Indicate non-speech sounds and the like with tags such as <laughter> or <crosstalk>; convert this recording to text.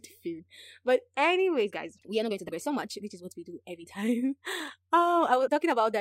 feeling. But anyways, guys, we are not going to digress so much, which is what we do every <laughs> time. Oh, I was talking about